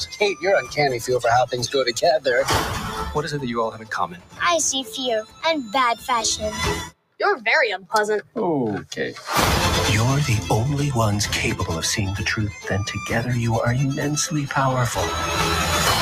Kate, your uncanny feel for how things go together. What is it that you all have in common? I see fear and bad fashion. You're very unpleasant. Okay. You're the only ones capable of seeing the truth, then together you are immensely powerful.